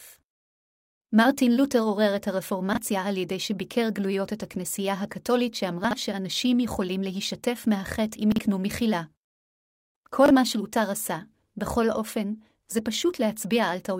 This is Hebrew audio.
מרטין לותר עורר את הרפורמציה על ידי שביקר גלויות את הכנסייה הקתולית שאמרה שאנשים יכולים להישתף מהחטא אם יקנו מחילה. כל מה שלותר עשה, בכל אופן, זה פשוט להצביע על